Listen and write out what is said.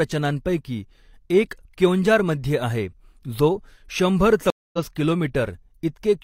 शिलारचनांपैकी एक क्योंजारमध्ये आहे, जो शंभर चौरस किलोमीटर इतके